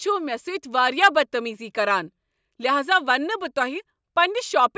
چھو مےٚ سۭتۍ واریاہ بدتمیزی کران لہذا ونہٕ نہٕ بہٕ تۄہہ پننِہ شاپنگ